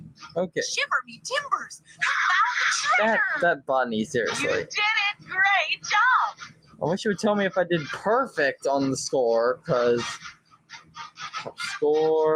Okay. Shiver me timbers! That, that bunny, seriously. You did it! Great job! I wish you would tell me if I did perfect on the score, because... Score...